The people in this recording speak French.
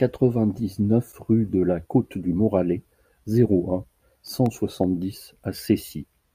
quatre-vingt-dix-neuf rue de la Côte du Moralay, zéro un, cent soixante-dix à Cessy